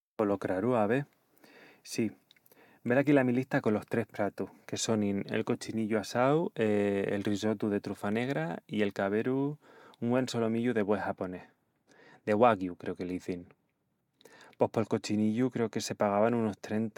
Polo craru, ave... sí, velaquí la mi lista colos tres pratus, que sonin el cochinillu assau, e... el risottu de trufa negra, i el caberu... un güen solomillu de bue japonés, de wagyu creu que l'izin. Pos pol cochinillu creu que se pagavan unus trenta,